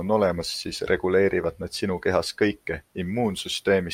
on olemas, siis reguleerivad nad sinu kehas kõike - immuunsüsteemist